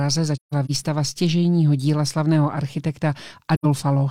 Praze začala výstava stěžejního díla slavného architekta Adolfa Lose.